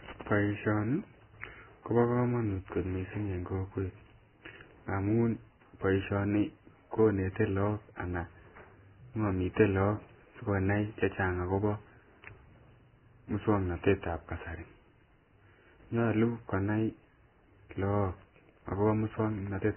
Boishoni Kobo komonut ko missing en kokwet amun boishoni konete lok anan ngomitet lok sikonai chechang akobo muswoknotet ab kasari, nyolu konai Lok akobo muswoknotet